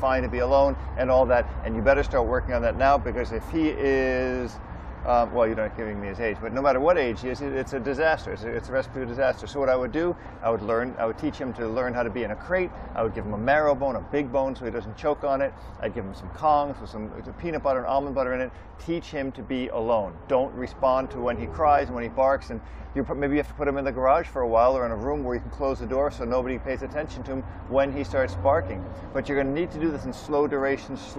fine to be alone and all that. And you better start working on that now because if he is um, well, you're not giving me his age, but no matter what age he is, it's a disaster. It's a, it's a, recipe for disaster. So what I would do, I would learn, I would teach him to learn how to be in a crate. I would give him a marrow bone, a big bone, so he doesn't choke on it. I'd give him some kongs with some peanut butter and almond butter in it. Teach him to be alone. Don't respond to when he cries, when he barks, and you maybe you have to put him in the garage for a while or in a room where you can close the door so nobody pays attention to him when he starts barking. But you're going to need to do this in slow duration, slow,